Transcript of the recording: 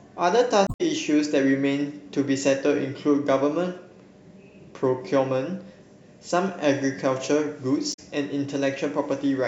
other touchy issues that remain to be settled include government procurement some agricultural goods and intellectual property